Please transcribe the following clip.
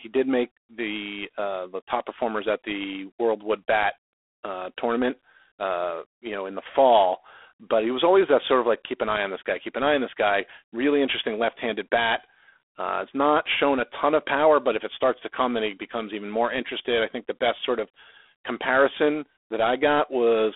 he did make the uh, the top performers at the World Wood Bat uh, tournament, uh, you know, in the fall. But he was always that sort of like keep an eye on this guy, keep an eye on this guy. Really interesting left-handed bat. Uh, it's not shown a ton of power, but if it starts to come, then he becomes even more interested. I think the best sort of comparison that I got was